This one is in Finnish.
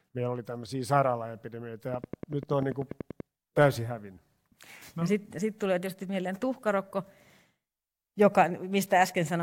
meillä oli tämmöisiä sairaalaepidemioita ja nyt on niin kuin täysin hävinnyt. No. Sitten sit tulee tietysti mieleen tuhkarokko, joka, mistä äsken sanoit,